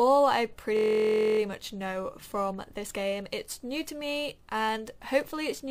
all I pretty much know from this game. It's new to me and hopefully it's